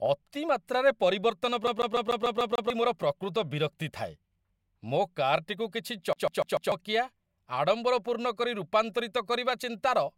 ଅତିମାତ୍ରାରେ ପରିବର୍ତ୍ତନ ପ୍ରତି ମୋର ପ୍ରକୃତ ବିରକ୍ତି ଥାଏ। ମୋ କାର୍ଟିକୁ କିଛି ଚକମକିଆ, ଆଡ଼ମ୍ବରପୂର୍ଣ୍ଣ କରି ରୂପାନ୍ତରିତ କରିବା ଚିନ୍ତାର